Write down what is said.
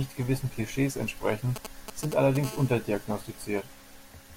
nicht gewissen Klischees entsprechen, sind allerdings unterdiagnostiziert.